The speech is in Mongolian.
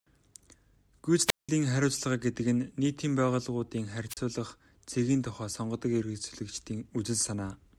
Гүйцэтгэлийн хариуцлага гэдэг нь нийтийн байгууллагуудын харьцуулах цэгийн тухай сонгодог эргэцүүлэгчдийн үзэл санаа.